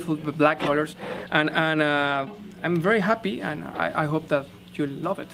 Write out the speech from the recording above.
but black is colors and and uh, I'm very happy and I, I, hope that you love it.